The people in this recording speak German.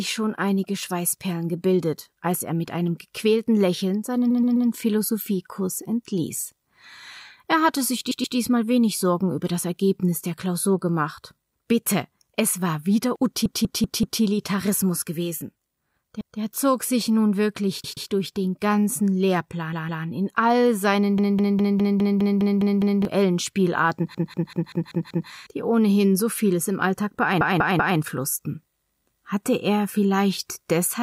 schon einige Schweißperlen gebildet, als er mit einem gequälten Lächeln seinen Philosophiekurs entließ. Er hatte sich diesmal wenig Sorgen über das Ergebnis der Klausur gemacht. Bitte, es war wieder Utilitarismus gewesen. Der zog sich nun wirklich durch den ganzen Lehrplan in all seinen aktuellen Spielarten, die ohnehin so vieles im Alltag beeinflussten. Hatte er vielleicht deshalb